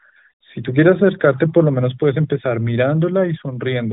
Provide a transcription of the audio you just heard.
si tú quieres acercarte, por lo menos puedes empezar mirándola y sonriéndole.